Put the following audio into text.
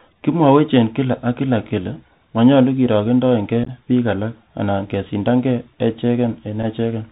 Kimwowech en kila ak kila kele monyolu kirogendoen key bik alak anan kesindange echeken en echeken.